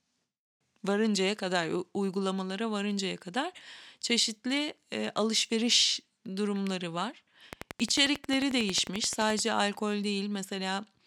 varıncaya kadar uygulamalara varıncaya kadar çeşitli e, alışveriş durumları var. İçerikleri değişmiş. Sadece alkol değil mesela